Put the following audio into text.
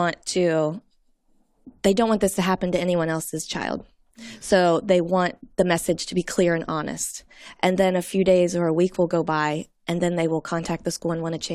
want to, they don't want this to happen to anyone else's child. So they want the message to be clear and honest. And then a few days or a week will go by and then they will contact the school and want to